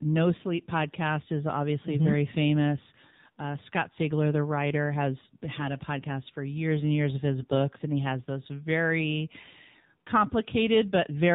No Sleep podcast is obviously mm-hmm. very famous. Uh, Scott Sigler, the writer, has had a podcast for years and years of his books, and he has this very complicated but very